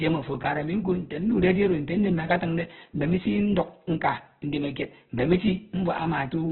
emi ofo atade, ami nko nte ntude edi oro nte nne mmi akatiñde mbemisi nduk nka ndimekied, mbemisi mbuaha ma otu owu